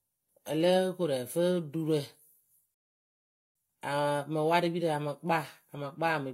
olóo koru ǝfɨ ɖurǝ mɨ warɨpirǝ a mɨ kpaa a mɨ kpa e mɨ